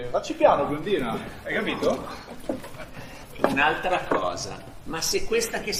facci piano Biondina, hai capito? Un'altra cosa, ma se questa che